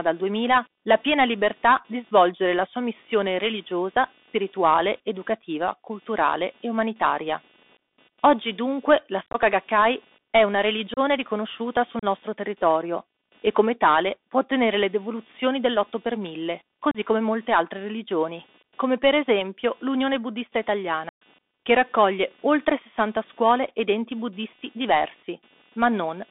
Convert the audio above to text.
dal 2000, la piena libertà di svolgere la sua missione religiosa, spirituale, educativa, culturale e umanitaria. Oggi dunque la Soka Gakkai è una religione riconosciuta sul nostro territorio e come tale può ottenere le devoluzioni dell'otto per mille, così come molte altre religioni, come per esempio l'Unione Buddista Italiana, che raccoglie oltre 60 scuole ed enti buddisti diversi, ma non